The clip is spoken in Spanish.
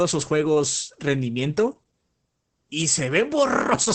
esos juegos rendimiento. Y se ven borrosos